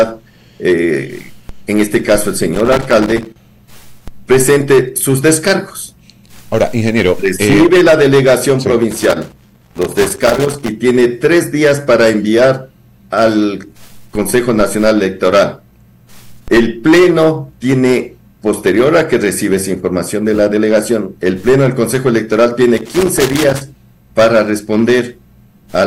eh, en este caso el señor alcalde, presente sus descargos. Ahora, ingeniero. Eh, recibe la delegación provincial los descargos y tiene tres días para enviar al Consejo Nacional Electoral. El Pleno tiene, posterior a que recibe esa información de la delegación, el Pleno del Consejo Electoral tiene 15 días para responder a